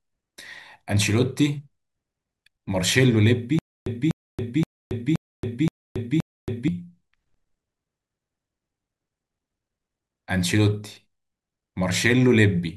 انشيلوتي مارشيلو ليبي مانشيني انشيلوتي مارشيلو ليبي